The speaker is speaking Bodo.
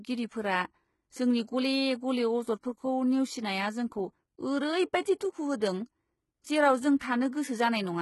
मावख'गिरिफ्रा जोंनि गले गले अजदफोरखौ नेवसिनाया जोंखौ ओरैबायदि दुखु होदों, जेराव जों थानो गोसो जानाय नङा।